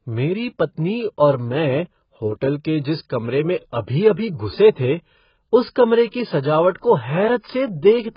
मेरी पत्नी और मैं होटल के जिस कमरे में अभी अभी घुसे थे उस कमरे की सजावट को हैरत से देखते